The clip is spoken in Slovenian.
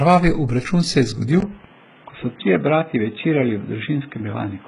Krvavi obračun se je zgodil, ko so trije bratje večerjali v družinskem bivalniku.